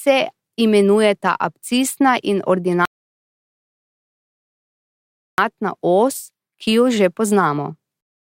se imenujeta abscisna in ordinatna os, ki ju že poznamo.